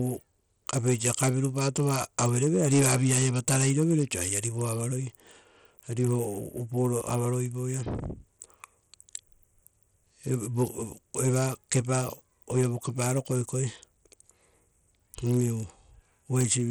kavirupato va revere, ari eva viraga tarai rovere oiso ari vo ava roi, ari o uporo avaroi voia, eva oira vokeparo koekoe, iuu. Uva eisi